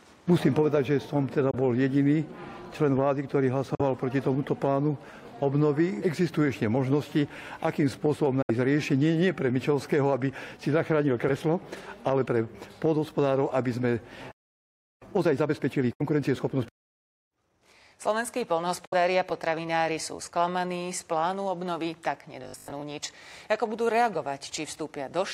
Musím povedať, že som teda bol jediný člen vlády, ktorý hlasoval proti tomuto plánu obnovy. Existujú ešte možnosti, akým spôsobom nájsť riešenie, nie pre Mičovského, aby si zachránil kreslo, ale pre podhospodárov, aby sme ozaj zabezpečili konkurencieschopnosť Slovenskí polnohospodári a potravinári sú sklamaní z plánu obnovy, tak nedostanú nič. Ako budú reagovať, či vstúpia do